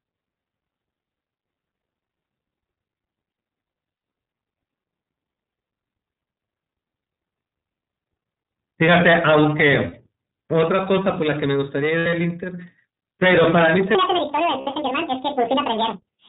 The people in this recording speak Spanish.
Fíjate, aunque otra cosa por la que me gustaría ir del Inter, pero para mí se me hace meritorio del Paris Saint-Germain es que por fin aprendieron.